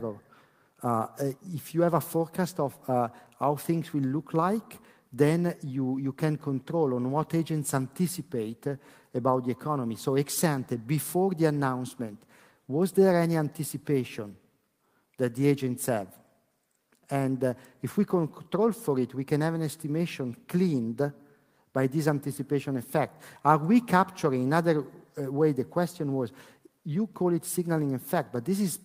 error. Uh, uh if you have a forecast of uh, how things will look like, then you, you can control on what agents anticipate about the economy. So ex ante, before the announcement, was there any anticipation that the agents have? And uh, if we control for it, we can have an estimation cleaned by this anticipation effect. Are we capturing, another uh, way the question was, you call it signaling effect, but this is